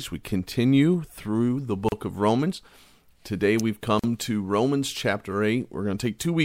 we continue through the book of Romans. Today, we've come to Romans chapter 8. We're going to take two